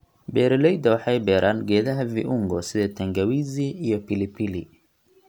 Beeraleyda waxay beeraan geedaha viungo sida tangawizi iyo pilipili.